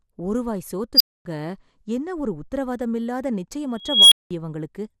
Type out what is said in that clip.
ஒரு வாய் சோத்துக்காக என்ன ஒரு உத்தரவாதமில்லாத நிச்சயமற்ற இவங்களுக்கு...